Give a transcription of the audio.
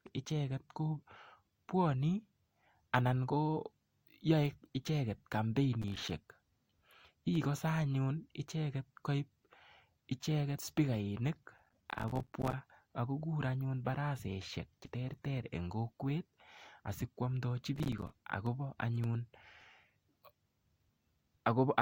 koyoe icheek kampenisiek ikose ile koib ichek spikainik akokokur anyun barasesiek en kokwet asikwomndechi biik akobo